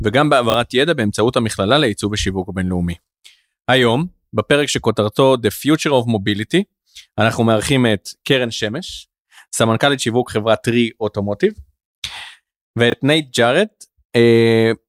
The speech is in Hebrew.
וגם בהעברת ידע באמצעות המכללה לייצוא ושיווק בינלאומי. היום, בפרק שכותרתו The Future of Mobility, אנחנו מארחים את קרן שמש, סמנכ"לית שיווק חברת טרי אוטומוטיב, ואת נייט ג'ארט,